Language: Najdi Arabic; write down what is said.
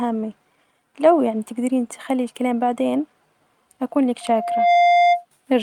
مهامي، لو يعني تجدرين تخلي الكلام بعدين أكونلك شاكرة، نرجع